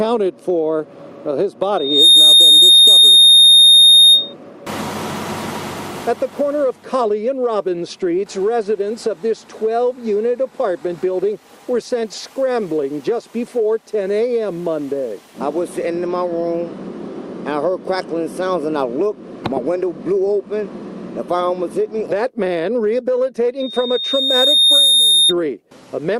unaccounted for, uh, his body has now been discovered. At the corner of Colley and Robin Streets, residents of this 12-unit apartment building were sent scrambling just before 10 a.m. Monday. I was sitting in my room. I heard crackling sounds, and I looked. My window blew open. The fire almost hit me. That man rehabilitating from a traumatic brain injury. A member